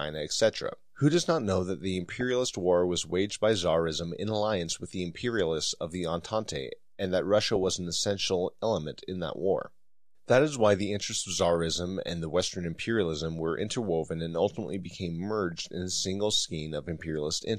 China, etc. Who does not know that the imperialist war was waged by Tsarism in alliance with the imperialists of the Entente, and that Russia was an essential element in that war? That is why the interests of Tsarism and the Western imperialism were interwoven and ultimately became merged in a single skein of imperialist